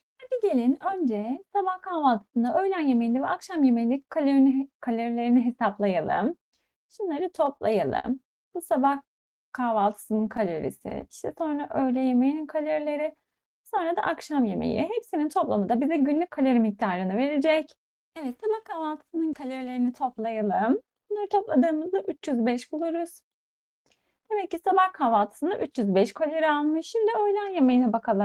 Hadi gelin önce sabah kahvaltısında, öğlen yemeğinde ve akşam yemeğinde kalorini, kalorilerini hesaplayalım. Şunları toplayalım. Bu sabah kahvaltısının kalorisi, işte sonra öğle yemeğinin kalorileri, sonra da akşam yemeği. Hepsinin toplamı da bize günlük kalori miktarını verecek. Evet sabah kahvaltısının kalorilerini toplayalım. Bunları topladığımızda 305 buluruz. Demek ki sabah kahvaltısında 305 kalori almış. Şimdi öğlen yemeğine bakalım.